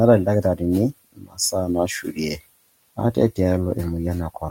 Meeta ildakitarini imasaa nashurie ate tialo ena moyian e